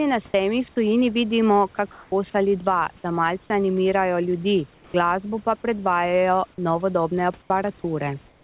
na sejmih v tujini vidimo kak kos ali dva, da malce animirajo ljudi, glasbo pa predvajajo novodobne aparature.